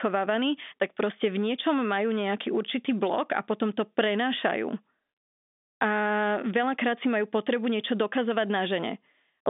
vychovávaní, tak proste v niečom majú nejaký určitý blok a potom to prenášajú. A veľakrát si majú potrebu niečo dokazovať na žene